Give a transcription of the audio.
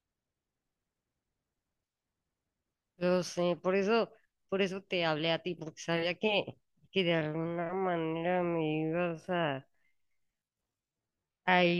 Lo sé, por eso, por eso te hablé a ti, porque sabía que, que de alguna manera me ibas a